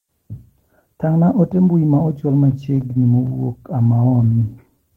Tang'na ote mbui ma ochwal machiegni mowuok Amaon.